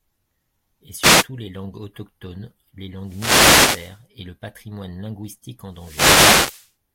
Et surtout les langues autochtones, les langues minoritaires et le patrimoine linguistique en danger.